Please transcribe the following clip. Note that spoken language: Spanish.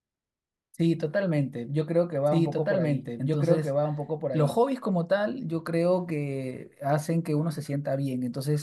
Sí, totalmente. Yo creo que va un poco por ahí. Entonces... Los hobbies como tal, yo creo que hacen que uno se sienta bien. Entonces